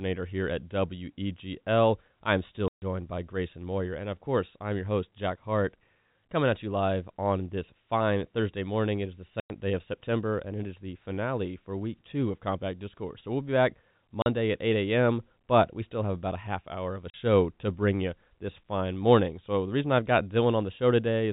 coordinator here at WEGL. I'm still joined by Grayson Moyer, and of course, I'm your host, Jack Hart, coming at you live on this fine Thursday morning. It is the second day of September, and it is the finale for week two of Compact Discourse. So we'll be back Monday at 8 a.m but we still have about a half hour of a show to bring you this fine morning. So, the reason I've got Dylan on the show today is